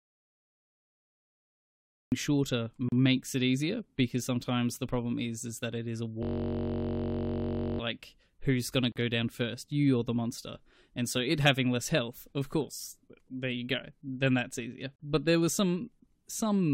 shorter makes it easier because sometimes the problem is is that it is a war like who's going to go down first, you or the monster, and so it having less health, of course, there you go, then that's easier. But there was some some